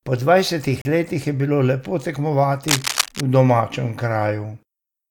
Po dvajsetih letih je bil lepo tekmovati v domačem kraju.